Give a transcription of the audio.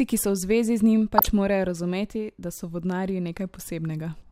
ki so v zvezi z njim, pač morajo razumeti, da so vodnarji nekaj posebnega.